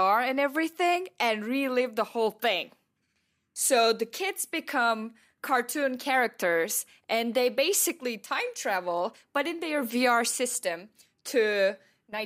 and everything and relive the whole thing. So the kids become cartoon characters and they basically time travel, but in their VR system to